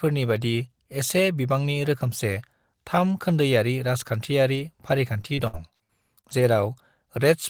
खासिफोरनिबादि एसे बिबांनि रोखोमसे थाम-खोन्दोयारि राजखान्थियारि फारिखान्थि दं, जेराव